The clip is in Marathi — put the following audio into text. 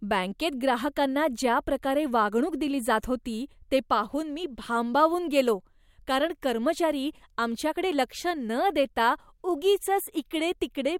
बँकेत ग्राहकांना ज्या प्रकारे वागणूक दिली जात होती ते पाहून मी भांबावून गेलो, कारण कर्मचारी आमच्याकडे लक्ष न देता उगीचच इकडे तिकडे